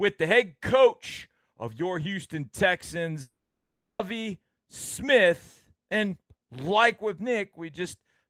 with the head coach of your Houston Texans, Lovie Smith. And like with Nick, we just